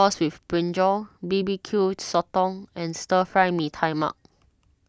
with Brinjal B B Q Sotong and Stir Fry Mee Tai Mak